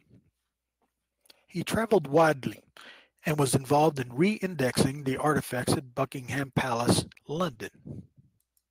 He travelled widely, and was involved in re-indexing the artifacts at Buckingham Palace, London.